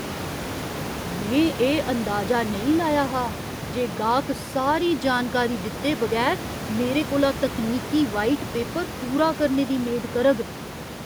में एह् अंदाजा नेईं लाया हा जे गाह्क सारी जानकारी दित्ते बगैर मेरे कोला तकनीकी व्हाइट पेपर पूरा करने दी मेद करग।